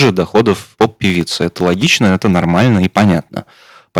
доходов поп-певицы. Это логично, это нормально и понятно.